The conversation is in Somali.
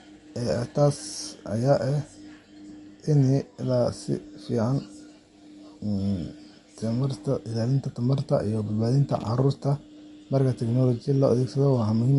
noqon kartaa tallaabo muhiim ah oo lagu ilaalinayo tamarta iyo badbaadada carruurta. Marka tiknoolajiyadan la adeegsado, waxaa muhiim